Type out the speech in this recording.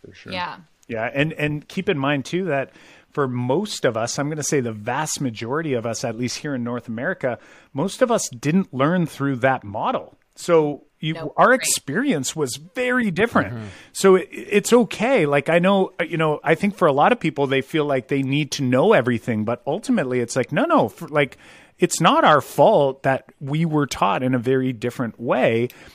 sure. yeah yeah and and keep in mind too that for most of us, I'm going to say the vast majority of us, at least here in North America, most of us didn't learn through that model. So you, nope, our right. experience was very different. Mm-hmm. So it, it's okay. Like I know, uh, you know, I think for a lot of people, they feel like they need to know everything, but ultimately, it's like no, no. For, like it's not our fault that we were taught in a very different way.